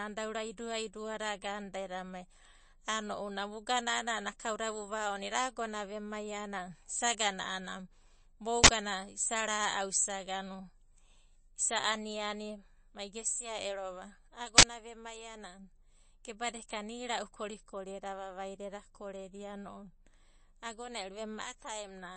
da aurava idua eda mai a'ana ounanai vugana a'ana kauda vavaonida a'a agona vemai a'ana isagana a'anana bouganai isa ra'au, isa aniani mai gesia erova agona vemai a'ana gebada eka'ana ira'u korikori eda vavaida eda koredia a'ana ounanai. Agona vema, a'a taem nai